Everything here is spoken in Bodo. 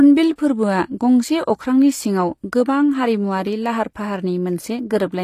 ह'र्नबिल फोरबोआ गंसे अख्रांनि सिङाव गोबां हारिमुआरि लाहार फाहारनि मोनसे गोरोबलायनाय।